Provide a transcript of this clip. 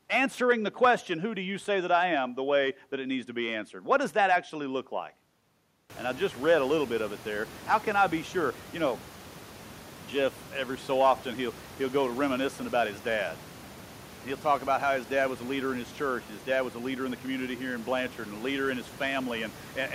answering the question, Who do you say that I am, the way that it needs to be answered. What does that actually look like? And I just read a little bit of it there. How can I be sure? You know, Jeff, every so often, he'll, he'll go to reminiscing about his dad. And he'll talk about how his dad was a leader in his church, and his dad was a leader in the community here in Blanchard, and a leader in his family. And, and,